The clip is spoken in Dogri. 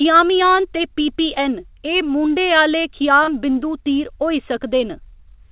खियामिआन ते पीपीऐन्न ए मूंढे आह्‌‌‌ले खियाम बिंदु तीर होई सकदे न।